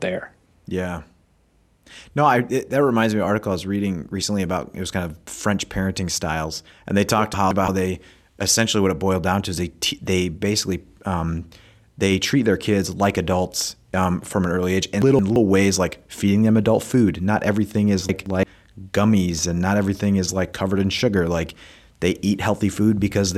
there. Yeah. No, I, it, that reminds me of an article I was reading recently about it was kind of French parenting styles, and they talked about how they essentially what it boiled down to is they t- they basically um, they treat their kids like adults um, from an early age in little ways like feeding them adult food. Not everything is like gummies, and not everything is like covered in sugar. Like they eat healthy food because